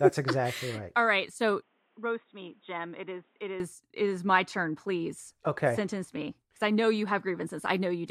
that's exactly right. All right, so roast me, Jim. It is. It is. It is my turn. Please. Okay. Sentence me because I know you have grievances. I know you